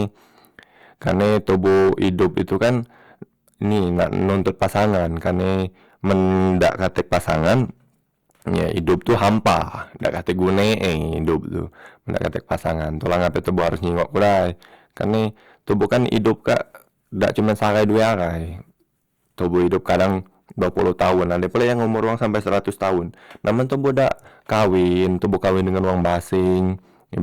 karne toboh idop itu kan ni nak nontot pasangan, karne men dak katek pasangan ye idop tu hampa, dak katek gune e idop tu men dak katek pasangan tu, tu la ngape toboh haros nyingok ke dai, karne toboh kan idop kak dak cume se ahai due ahai, toboh idop kadang bepoloh taon ade pulek yang omor wong nyampek seratos taon, nah amen toboh dak kawen toboh kawen dengen wong baseng